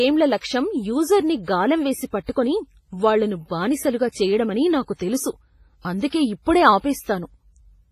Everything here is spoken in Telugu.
గేమ్ల లక్ష్యం యూజర్ను గాలం వేసి పట్టుకొని, వాళ్ళను బానిసలుగా చెయ్యడమని నాకు తెలుసు, అందుకే ఇప్పుడే ఆపేస్తాను.